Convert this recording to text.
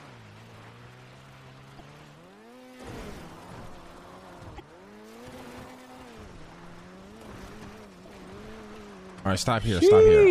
All right, stop here. Stop here.